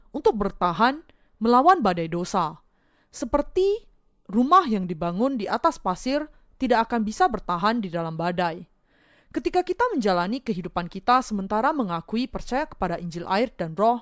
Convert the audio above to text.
untuk bertahan melawan badai dosa. Seperti rumah yang dibangun di atas pasir tidak akan bisa bertahan di dalam badai. Ketika kita menjalani kehidupan kita sementara mengakui percaya kepada Injil air dan roh,